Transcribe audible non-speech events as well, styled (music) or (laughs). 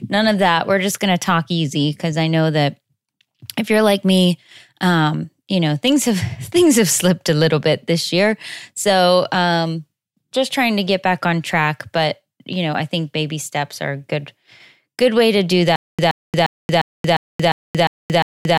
None of that. We're just going to talk easy because I know that if you're like me, um, you know, things have (laughs) things have slipped a little bit this year. So, um, just trying to get back on track, but you know, I think baby steps are good good way to do that